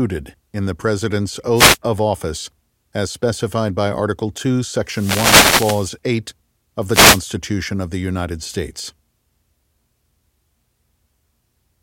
in the President's oath of office, as specified by Article 2, Section 1, Clause 8 of the Constitution of the United States.